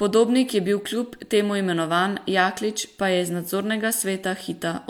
Podobnik je bil kljub temu imenovan, Jaklič pa je z nadzornega sveta Hita